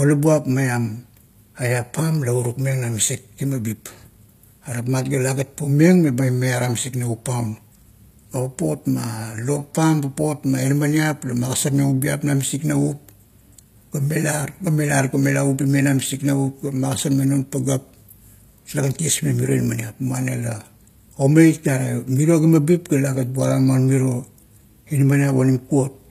Olabuap maiam, eap pam la urukmeng na misik kimabip. Are rapmat, ga talegat puomeng meba maiaram misik navup paun. Papot ma lop pam, papot ma inamaniap la-magasarmeng ubiap na misik navup, ga melar, ga melar, ga mela ubimeng na misik navup, ga magasarameng non pagap, talesan tiesmeng miro inaminiap, muana la omeit gare, miro kimabip ga lagat buaram maun miro inamninap onim kuot,